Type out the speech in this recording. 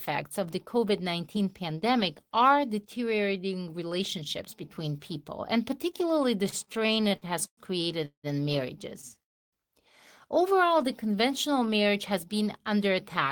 effects of the COVID 19 pandemic are deteriorating relationships between people, and particularly the strain it has created in marriages. Overall, the conventional marriage has been under attack